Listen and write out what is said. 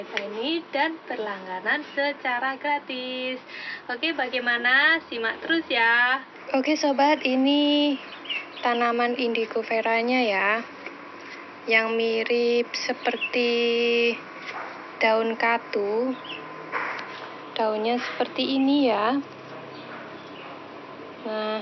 ini dan berlangganan secara gratis. Oke, bagaimana? Simak terus ya. Oke sobat, ini tanaman veranya ya, yang mirip seperti daun katu daunnya seperti ini ya nah